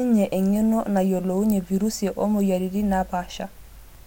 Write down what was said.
ninye eng'eno nayiolounye virusi oo mueyariritin napaasha